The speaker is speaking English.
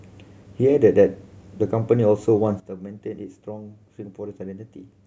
he added that the company also wants the maintain its strong Singaporean identity